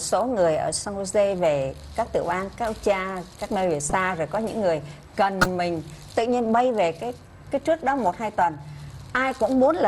số người ở San Jose về các tiểu bang, các cha, các nơi về xa rồi có những người cần mình tự nhiên bay về cái cái trước đó một hai tuần ai cũng muốn là